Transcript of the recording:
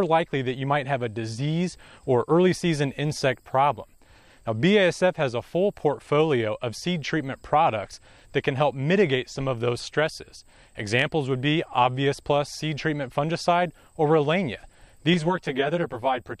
likely that you might have a disease or early season insect problem. Now, BASF has a full portfolio of seed treatment products that can help mitigate some of those stresses. Examples would be Obvius Plus seed treatment fungicide or Relenya. These work together to provide